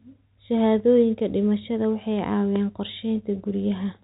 Shahaadooyinka dhimashada waxay caawiyaan qorsheynta guryaha.